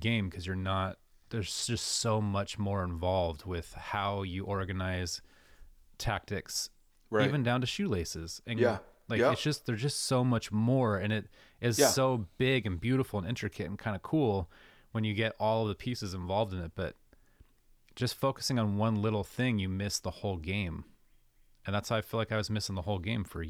game because you're not there's just so much more involved with how you organize tactics, right. even down to shoelaces. And yeah. Like yeah. it's just there's just so much more, and it is yeah. so big and beautiful and intricate and kind of cool when you get all of the pieces involved in it. But just focusing on one little thing, you miss the whole game, and that's how I feel like I was missing the whole game for